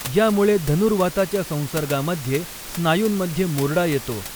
यामुळे धनुर्वाताच्या संसर्गामध्ये स्नायूंमध्ये मुरडा येतो